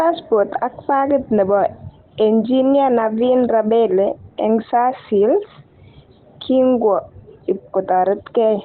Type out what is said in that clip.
passpot ak pagit nebo enjinia Naveen Rabelli eng sarcelles kingwo ipkotaretkei